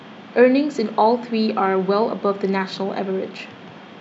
earnings in all three are well above the national average